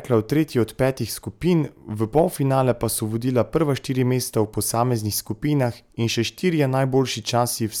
tekla v tretji od petih skupin, v polfinale pa so vodila prva štiri mesta v posameznih skupinah in še štirje najboljši časi